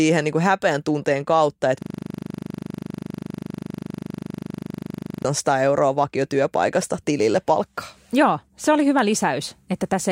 siihen niin kuin häpeän tunteen kautta, että 1800 euroa vakiotyöpaikasta tilille palkkaa. Joo, se oli hyvä lisäys, että tässä